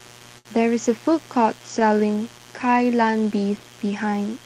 there is a food court selling Kai Lan Beef behind